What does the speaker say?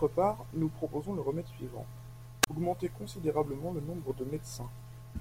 part, nous proposons le remède suivant : augmenter considérablement le nombre de médecins.